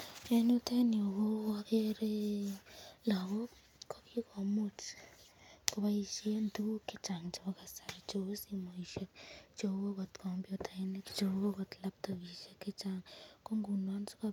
Eng yutenyu ko agere lagok kokikomuch koboishen tukuk chechang chebo kasari cheu simoisyek ,cheu computainik ,cheu ako laptopishek ak tukuk chechang ko inguni asikobit